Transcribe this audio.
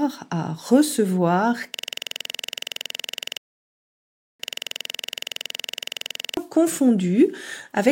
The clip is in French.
à recevoir confondue avec